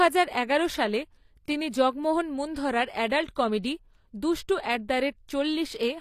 দুহাজার এগারো সালে, তিনি জগমোহন মুন্ধরার অ্যাডাল্ট কমেডি, দুষ্টু অ্যাট দ্য রেট চল্লিশ